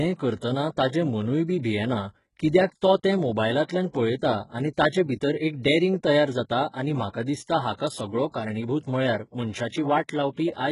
करतना ताचें मनूय बी भियेना, कित्याक तो तें मोबायलांतल्यान पळयता आनी ताचे भितर एक डॅरिंग तयार जाता आनी म्हाका दिसता हाका सगळो कारणीभूत म्हळ्यार, मनशाची वाट लावपी आयज